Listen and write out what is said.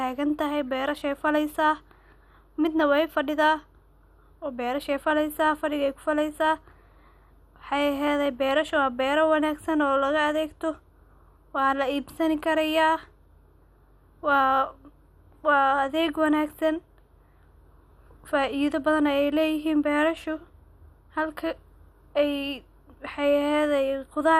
tagan tahay ,berashey falaleysa midna wey fadidha oo fadiga ku faleysa bero wanagsan oo laga adegto waa laibsanaya waa adeg wanagsan faido badan ayey leyihin berashu halka dahyahegu khudar